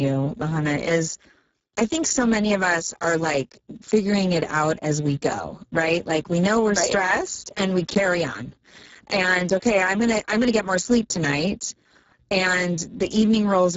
you, Lahana, is I think so many of us are like figuring it out as we go, right? Like we know we're right. stressed and we carry on. And okay, I'm going to I'm going to get more sleep tonight and the evening rolls